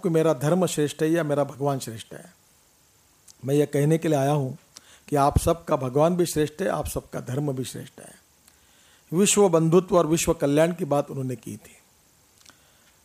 कि मेरा धर्म श्रेष्ठ है या मेरा भगवान श्रेष्ठ है मैं यह कहने के लिए आया हूँ कि आप सबका भगवान भी श्रेष्ठ है आप सबका धर्म भी श्रेष्ठ है विश्व बंधुत्व और विश्व कल्याण की बात उन्होंने की थी